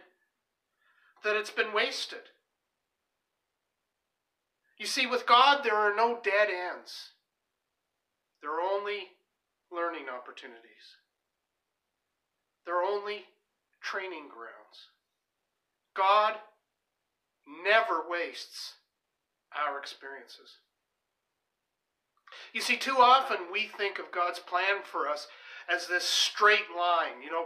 that it's been wasted. You see, with God, there are no dead ends, there are only learning opportunities. They're only training grounds. God never wastes our experiences. You see, too often we think of God's plan for us as this straight line, you know,